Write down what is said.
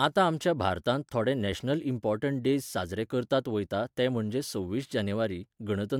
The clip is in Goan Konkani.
आता आमच्या भारतांत थोडे नॅशनल इंम्पॉरटन्ट डेज्स साजरे करतात वयता ते म्हणजे सव्वीस जानेवारी, गणतंत्र